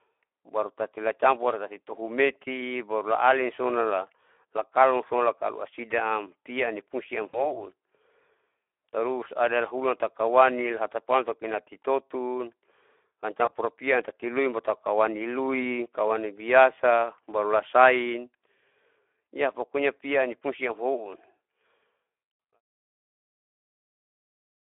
Baru tati lacampur tati tuhumeti barulaalin sonala lakalon so lakalon asidaam pianipungsi amhoun tarus adalahulan takaruannil hatapiaam rekena kitotun lacampur lapiam tati luin botaukapani luin kawani biasa baru lasain, iyah pokoknya pianipungsi houn laratan salahain taulua raesatauliesi